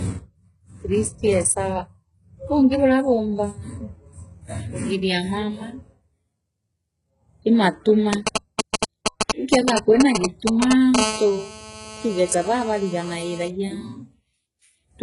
atleast ee sawa burungi buria bumbaa kugiria mama ii matuma ukethia kwira gituma aantu tuge ja baa bariganairagia